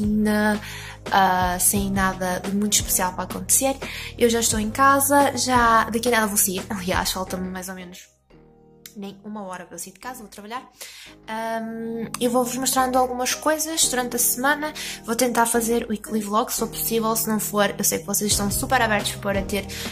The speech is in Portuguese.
rotina, uh, sem nada de muito especial para acontecer. Eu já estou em casa, já daqui a nada vou sair, aliás, falta-me mais ou menos nem uma hora para eu sair de casa, vou trabalhar. Um, eu vou-vos mostrando algumas coisas durante a semana, vou tentar fazer weekly vlog se for possível, se não for, eu sei que vocês estão super abertos para ter